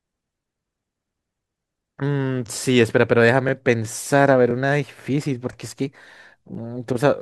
Mm, sí, espera, pero déjame pensar, a ver, una difícil, porque es que mm, tú, sa-